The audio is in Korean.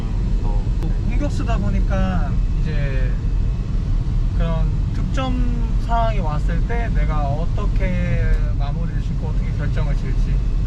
트레이닝또공격쓰다 보니까 이제 그런 특점 상황이 왔을 때 내가 어떻게 마무리를 짓고 어떻게 결정을 질지